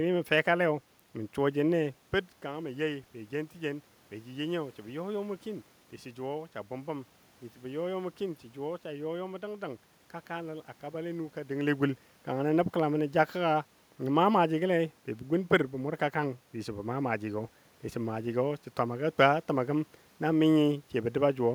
ni mə fekale mə suwa jeni per kanga mə yɔi be jen təjen be jə nyo sə bɔ yɔ yɔ kin disə jʊ sa bʊm bəm, diso bə yɔ yɔ mo kin sə jʊ a yɔ yɔmo a you dəng dəng ka kaanəl ya ka ba le nu ka dəngle gul kanga nəb kəlamə nə ja kəgga nə maa maajigole be gun Per bə mʊrka kang disəbɔ maa maaji gə disɔ maaji gɔ sə twama gɔ a tuu a təm gəm na mi nyi bə dəba jʊ